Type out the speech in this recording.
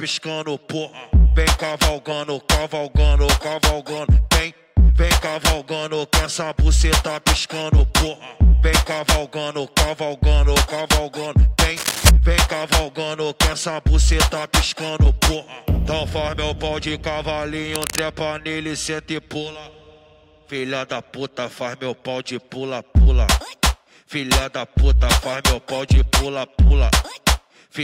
piscando, porra. Vem cavalgando, cavalgando, cavalgando. Vem, vem cavalgando, que essa buceta tá piscando, porra. Vem cavalgando, cavalgando, cavalgando. Vem, vem cavalgando, que essa buceta tá piscando, porra. Então faz meu pau de cavalinho, trepa nele, senta e pula. Filha da puta, faz meu pau de pula, pula. Filha da puta, faz meu pau de pula, pula.